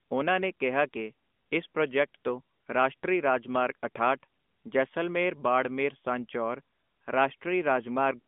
ਉਨ੍ਹਾਂ ਨੇ ਕਿਹਾ ਕਿ ਇਸ ਪ੍ਰੋਜੈਕਟ ਤੋਂ ਰਾਸ਼ਟਰੀ ਰਾਜਮਾਰਗ ਅਠਾਹਠ ਜੈਸਲਮੇਰ ਬਾੜਮੇਰ ਸਾਂਚੌਰ, ਰਾਸ਼ਟਰੀ ਰਾਜਮਾਰਗ